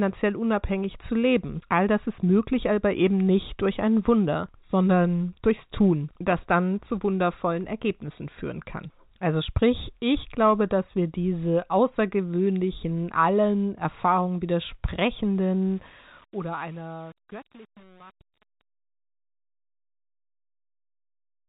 finanziell unabhängig zu leben. All das ist möglich, aber eben nicht durch ein Wunder, sondern durchs Tun, das dann zu wundervollen Ergebnissen führen kann. Also sprich, ich glaube, dass wir diese außergewöhnlichen, allen Erfahrungen widersprechenden oder einer göttlichen Macht zugeschriebenen Ereignisse, Geschehnisse